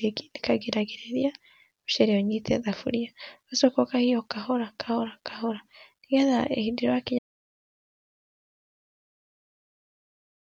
kagiragĩrĩria mũcere ũnyite thaburia ũgacoka ũkahĩa kahora kahora kahora, nĩgetha hĩndĩ ĩrĩa wakiya